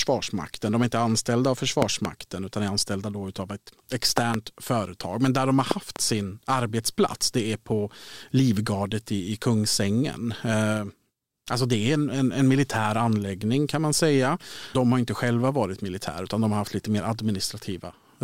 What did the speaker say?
Försvarsmakten. De är inte anställda av Försvarsmakten utan är anställda då utav ett externt företag. Men där de har haft sin arbetsplats det är på Livgardet i, i Kungsängen. Eh, Alltså det är en, en, en, militär anläggning kan man säga. De har inte själva varit militär utan de har haft lite mer administrativa